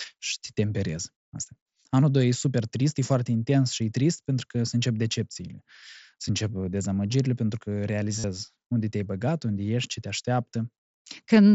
și te temperezi. Asta. Anul 2 e super trist, e foarte intens și e trist pentru că se încep decepțiile. Se încep dezamăgirile pentru că realizezi unde te-ai băgat, unde ești, ce te așteaptă. Când